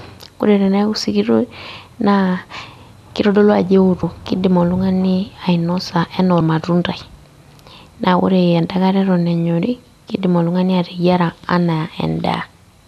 ore teneeku sikitok, naa kitodolu ajo eoto. Kidim oltung'ani ainosa enaa ormatuntai. Na ore eda kata eton enyori, kidim oltung'ani ateyiara anaa endaa.